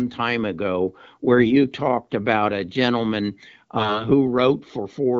time ago where you talked about a gentleman uh, who wrote for Forbes